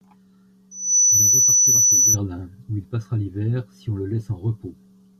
Il en repartira pour Berlin, où il passera l'hiver, si on le laisse en repos.